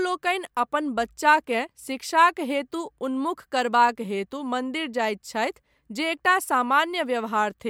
लोकनि अपन बच्चाकेँ शिक्षाक हेतु उन्मुख करबाक हेतु मन्दिर जाइत छथि जे एकटा सामान्य व्यवहार थिक।